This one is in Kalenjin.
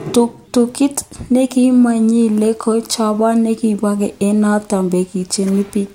ptuktukit nekimokyike ko chobon nikibokeny ko noton nekikochin biik